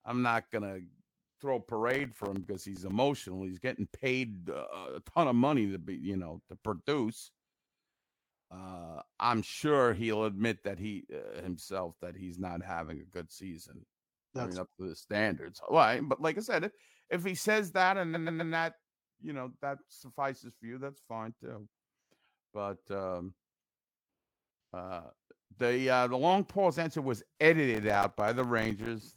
I'm not gonna throw a parade for him because he's emotional. He's getting paid uh, a ton of money to be, you know, to produce. Uh, I'm sure he'll admit that he uh, himself that he's not having a good season. That's I mean, up to the standards. All right, but like I said, if, if he says that and that, you know, that suffices for you, that's fine too. But um, uh, the uh, the long pause answer was edited out by the Rangers,